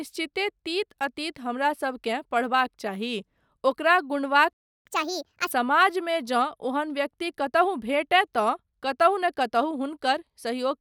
निश्चिते तीत अतीत हमरासभकेँ पढ़बाक चाही, ओकरा गुणबाक चाही आ समाजमे जँ ओहन व्यक्ति कतहुँ भेटय तँ कतहुँ नहि कतहुँ हुनकर सहयोग